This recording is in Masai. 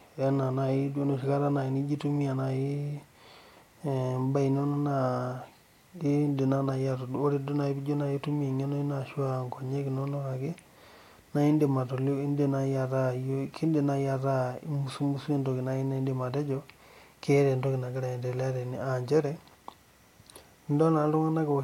nai peaku embae inonok nai indim nai tenijo aitumia enkongu ino na indim naai ataa imusumusu entoki naidim atejo keeta entoki nagira aendelea tene aanchere idol na ltunganak